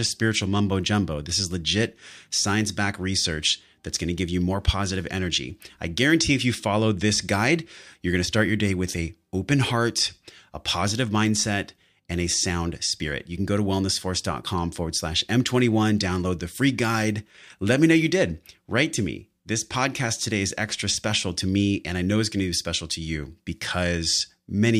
just spiritual mumbo jumbo. This is legit science backed research that's going to give you more positive energy. I guarantee if you follow this guide, you're going to start your day with a open heart, a positive mindset, and a sound spirit. You can go to wellnessforce.com forward slash M21, download the free guide. Let me know you did. Write to me. This podcast today is extra special to me, and I know it's going to be special to you because many